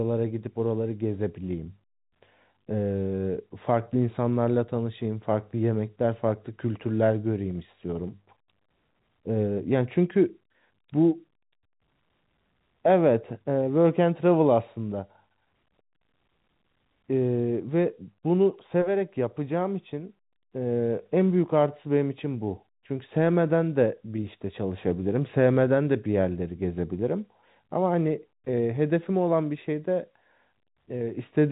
oralara gidip oraları gezebileyim. Ee, farklı insanlarla tanışayım, farklı yemekler, farklı kültürler göreyim istiyorum. Ee, yani çünkü bu evet, e, work and travel aslında. Ee, ve bunu severek yapacağım için e, en büyük artısı benim için bu. Çünkü sevmeden de bir işte çalışabilirim. Sevmeden de bir yerleri gezebilirim. Ama hani e, hedefim olan bir şeyde e, istediğim